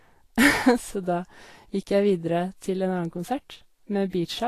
Så da gikk jeg videre til en annen konsert med Beach